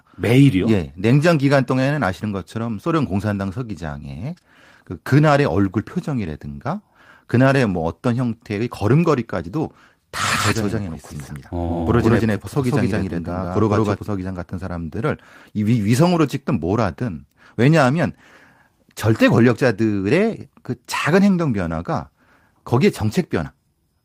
매일이요? 예. 냉전 기간 동안에는 아시는 것처럼 소련 공산당 서기장에 그 그날의 얼굴 표정이라든가 그날의 뭐 어떤 형태의 걸음걸이까지도 다 저장해 놓고 있습니다. 어. 보로지네프 서기장이라든가 고르바초프 서기장 같은 사람들을 이 위성으로 찍든 뭐라든 왜냐하면 절대 권력자들의 그 작은 행동 변화가 거기에 정책 변화를